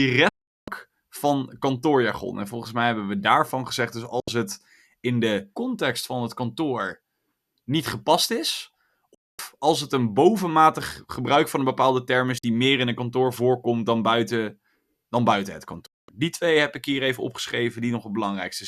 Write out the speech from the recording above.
restbak van kantoorjargon. En volgens mij hebben we daarvan gezegd, dus als het in de context van het kantoor niet gepast is, of als het een bovenmatig gebruik van een bepaalde term is die meer in een kantoor voorkomt dan buiten, dan buiten het kantoor. Die twee heb ik hier even opgeschreven die nog het belangrijkste